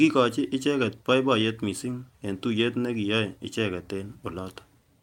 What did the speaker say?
kikikochi icheket boiboyet missing eng tuyet nekiyai icheket eng olotok.